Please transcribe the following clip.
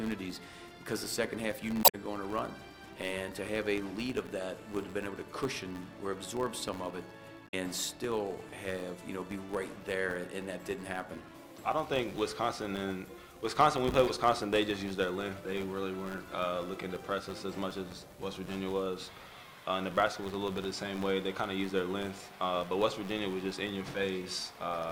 opportunities. Because the second half, you know to go on a run. And to have a lead of that would have been able to cushion or absorb some of it and still have, you know, be right there, and that didn't happen. I don't think Wisconsin and Wisconsin, when we played Wisconsin, they just used their length. They really weren't uh, looking to press us as much as West Virginia was. Uh, Nebraska was a little bit the same way. They kind of used their length, uh, but West Virginia was just in your face. Uh,